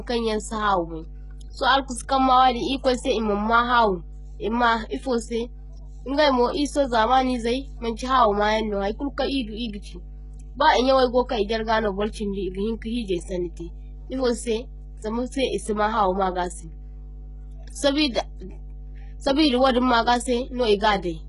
bankaŋyaŋ si hawu bai so arkusu kaŋ ma wadin ikwaise imaŋ ma hawu imma iffo se ingaimo iso zamaŋizai maŋchi hawu mayaŋno, haikulkaŋ idu igachi ba inyawai go kai ijarga no bar chindi iga hinka hijai saŋni te, iffo se zamse isima hawu magase, sabida sabida wadin magase no iga dai,